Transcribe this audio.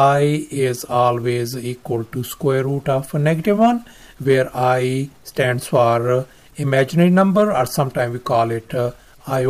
i is always equal to square root of negative 1 where i stands for uh, imaginary number or sometimes we call it uh,